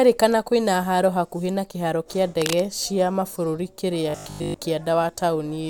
kurerĩkana kwĩna haaro hakuhĩ na kĩharo kĩa ndege ciw maburũri kĩrĩa kĩrĩ kĩanda wa taũni